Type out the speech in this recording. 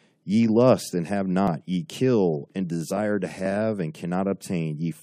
Ye lust and have not, ye kill and desire to have and cannot obtain, ye